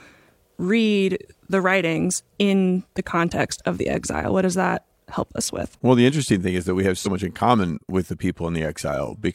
read the writings in the context of the exile? What does that help us with. Well, the interesting thing is that we have so much in common with the people in the exile